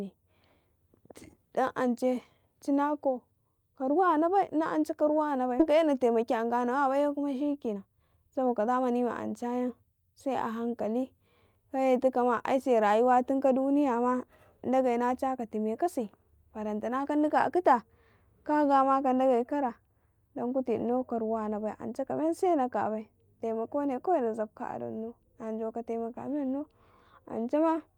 dan ance cinakau ka amuna bai wakaye na tamaki a nga na wa bai ma shikkenan saboko zamani ma ma ance yan se a hankali ka ye tikaye ai se duniya ma ndagei na chaka tume kasi ba rantana kaduka a akate ke gama ka dage kare, dan kuti inau ka men sano ka bai don kuti ino taimakone kawai na zab ka a dunnau na joko temaka munnau ancema.